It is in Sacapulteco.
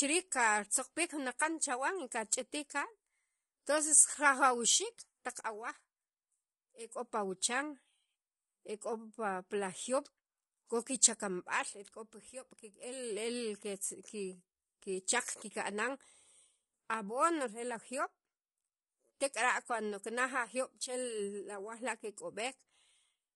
chiriij katzoqpij jun aqan chawan kach'itij kan tonces rajawxik taq awaj ek'o pa awuchan ek'o pa pi la juyub' k'o kichakanb'al ek'o pi juyob' e li li ki'achaq kika'nan abono re laj juyob' tek'ara' cuando kinaj ajuyob' che lawaj la' kek'ob'ek